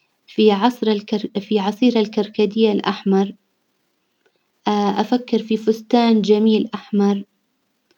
في عصر الكر-- في عصير الكركديه الأحمر أفكر في فستان جميل أحمر